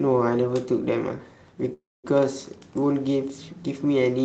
no ah I never took them ah because won't give give me any